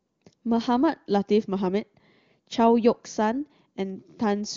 Mohamed Latiff Mohamed Chao Yoke San and Tan